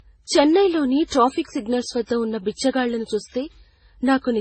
చెన్నైలోని traffic signals వద్ద ఉన్న బిచ్చగాళ్లను చూస్తే నాకు